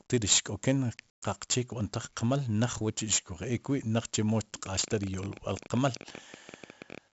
naq'tlik ri xk'oken qaqchee kb'an taaj qmal naaj wa'ikuj ek wi' naj chomo xq'axtaj ri yolb'al qmal